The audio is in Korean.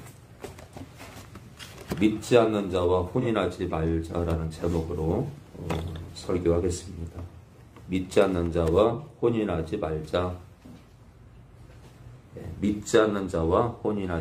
믿지 않는 자와 혼인하지 말자라는 제목으로 어, 설교하겠습니다. 믿지 않는 자와 혼인하지 말자. 예, 믿지 않는 자와 혼인하지